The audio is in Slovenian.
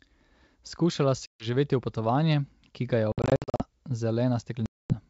Skušala se vživeti v potovanje, ki ga je obredla zelena steklenica.